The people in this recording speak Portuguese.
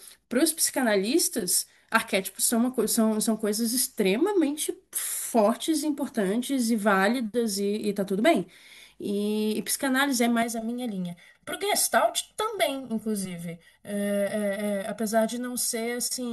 para os psicanalistas, arquétipos são, uma, co- são, são coisas extremamente fortes, importantes e válidas, e, e tá tudo bem. E, e psicanálise é mais a minha linha. Pro Gestalt também, inclusive. É, é, é, apesar de não ser assim,